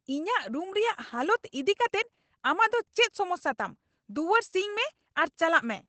ᱤᱧᱟᱜ ᱨᱩᱢ ᱨᱮᱭᱟᱜ ᱦᱟᱞᱚᱛ ᱤᱫᱤᱠᱟᱛᱮᱫ ᱟᱢᱟᱜ ᱫᱚ ᱪᱮᱫ ᱥᱚᱢᱚᱥᱥᱟ ᱛᱟᱢ ? ᱫᱩᱣᱟᱹᱨ ᱥᱤᱧ ᱢᱮ ᱟᱨ ᱪᱟᱞᱟᱜ ᱢᱮ ᱾(ᱠᱚᱲᱟ ᱜᱤᱫᱨᱟᱹ)